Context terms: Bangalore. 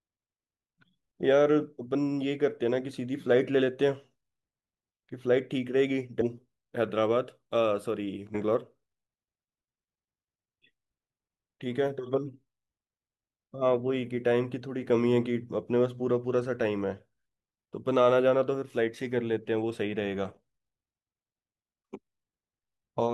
यार अपन ये करते हैं ना कि सीधी फ्लाइट ले लेते हैं कि फ्लाइट ठीक रहेगी हैदराबाद सॉरी बैंगलोर ठीक है टोटल हाँ वही कि टाइम की थोड़ी कमी है कि अपने पास पूरा पूरा सा टाइम है तो अपन आना जाना तो फिर फ्लाइट से ही कर लेते हैं वो सही रहेगा